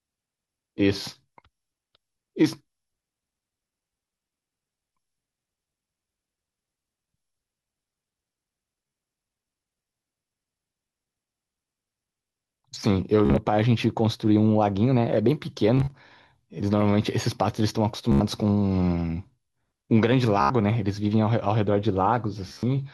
Isso. Isso. Sim, eu e meu pai a gente construiu um laguinho, né? É bem pequeno. Eles normalmente, esses patos, eles estão acostumados com um grande lago, né? Eles vivem ao, re- ao redor de lagos, assim.